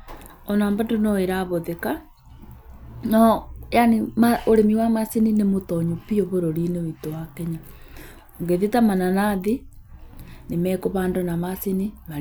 Ona mbandũ no ĩrabũthĩka, yani ũrĩmi wa macini nĩ mũtonyu biũ bũrũri-inĩ witũ wa Kenya. Ũngĩthiĩ ta mananathi; nĩmekũbandwo na macini,